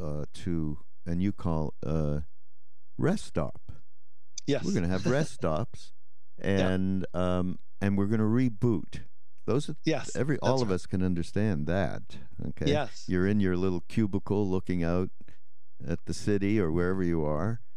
uh, to. And you call uh, rest stop. Yes, we're going to have rest stops, and yeah. um, and we're going to reboot. Those are yes, every all of right. us can understand that. Okay. Yes, you're in your little cubicle looking out at the city or wherever you are,